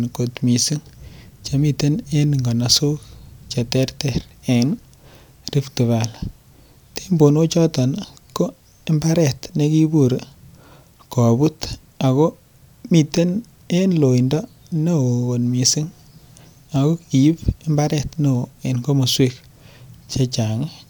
kot missing chemiten en nganasok cheterter en Rift Valley, tembono choton ko mbaret nekibur kobut ako miten en loindoo ne oo kot missing ako kiib mbaret ne oo en komoswek chechang